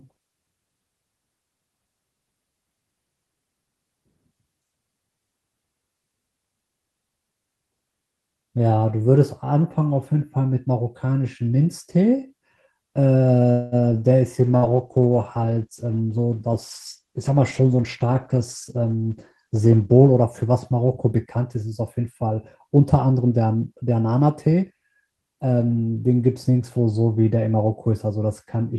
Ja, du würdest anfangen auf jeden Fall mit marokkanischem Minztee. Äh, der ist in Marokko halt ähm, so das, ich sag mal, schon so ein starkes ähm, Symbol oder für was Marokko bekannt ist, ist auf jeden Fall unter anderem der, der Nana-Tee. Ähm, den gibt es nirgendwo so wie der in Marokko ist. Also das kann